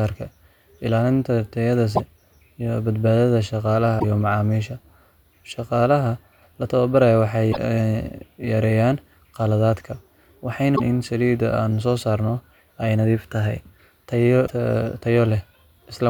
ilaalinta tayada iyo badbaadada shaqaalaha iyo macaamiisha. Shaqaalaha la tababaray waxay yareeyaan khaladaadka, waxayna in saliidda aan soo saarno ay nadiif tahay, tayo leh,